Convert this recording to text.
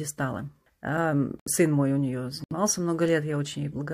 пьедесталы. Сын мой у нее занимался много лет, я очень ей